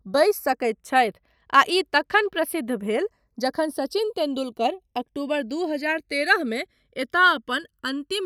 बैसि सकैत छथि आ ई तखन प्रसिद्ध भेल जखन सचिन तेन्दुलकर अक्टूबर दू हजार तेरहमे एतय अपन अन्तिम